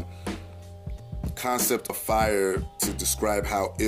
concept of fire to describe how